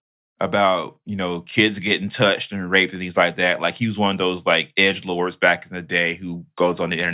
about you know kids getting touched and raped and things like that. Like he was one of those like edge lords back in the day who goes on the